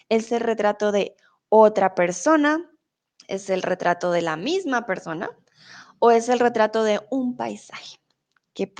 Es el retrato de otra persona, es el retrato de la misma persona o es el retrato de un paisaje. ¿Qué